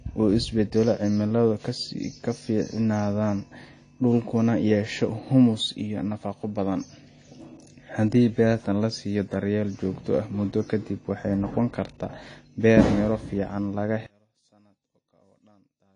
uu is beddelo, cimilada ka sii fiicnaato, dhulkuna yeesho humus iyo nafaqo badan. Haddii beertan la siiyo daryeel joogto ah, muddo kadib waxay noqon kartaa beer miro fiican laga helo sanadka oo dhan, taas